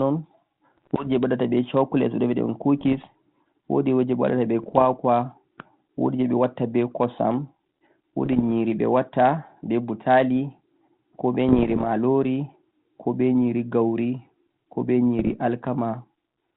wodi je be kwakwa, wodi je kosam, wodi nyiri butali, marori, gauri, alkama